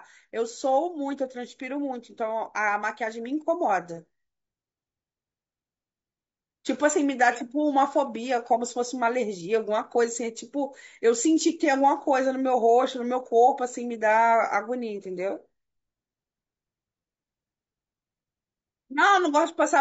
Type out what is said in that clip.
Eu sou muito, eu transpiro muito, então a maquiagem me incomoda. Tipo assim, me dá tipo uma fobia, como se fosse uma alergia, alguma coisa assim. É Tipo, eu senti que tem alguma coisa no meu rosto, no meu corpo, assim, me dá agonia, entendeu? Não, eu não gosto de passar